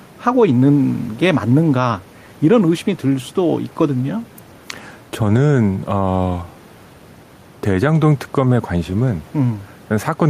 하고 있는 게 맞는가 이런 의심이 들 수도 있거든요. 저는 어 대장동 특검의 관심은 음. 사건